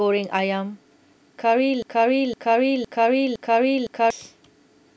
Goreng Ayam Kari